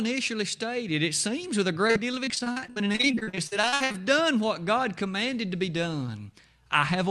initially stated, it seems with a great deal of excitement and eagerness, that I have done what God commanded to be done. I have